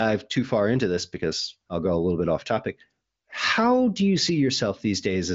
dive too far into this, because I'll go a little bit off topic, how do you see yourself these days